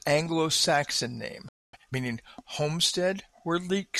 Anglo-Saxon name, meaning 'homestead where leeks